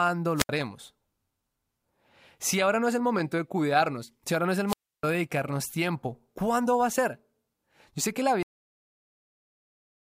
haremos? Si ahora no es el momento de cuidarnos, si ahora no es el de dedicarnos tiempo, ¿cuándo va a ser? Yo sé que la vida ocupada